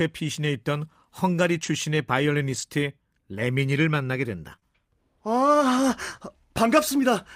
피신해 있던 헝가리 출신의 바이올리니스트 레미니를 만나게 된다. 아, 반갑습니다.